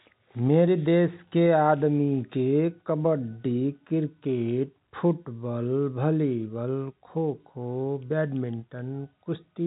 मेरि देशके आदमी के कबड्डी क्रिकेट, फुटबल, भलिवल, खोखो, ब्याड मिन्टन, कुस्ति